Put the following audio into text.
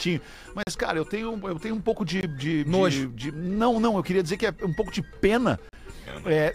Pretinho. Mas, cara, eu tenho, eu tenho um pouco de. de Nojo. De, de, não, não, eu queria dizer que é um pouco de pena. É,